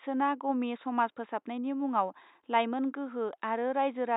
नेर्सोना गमि समाज फोसाबनायनि मुङाव लाइमोन गोहो आरो रायजो